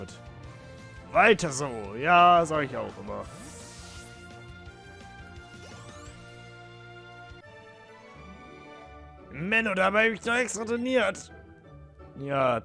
Weiter so! Ja, sag ich auch immer. Menno, dabei habe ich doch extra trainiert. Ja,